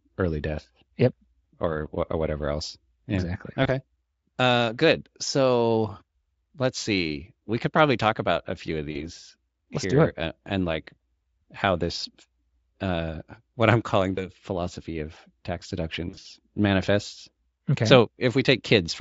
early death. Yep. Or or whatever else. Yeah. Exactly. Okay. Uh, good. So let's see. We could probably talk about a few of these. Let's do it. And, and like how this, uh, what I'm calling philosophy of tax deductions manifests. Okay. So if we take kids, for